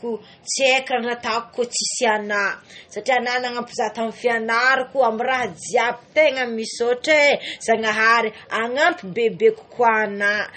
tsy eko raha nataoko kô tsisy agnao satria enao nanampy za tamign'ny fianarako amy raha jiaby tegna misaotra é zanahary anampy bebe kokoa ana